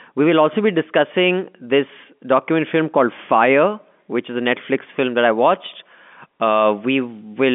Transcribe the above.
We will also be discussing this document film called Fyre, which is a Netflix film that I watched. Uh, we will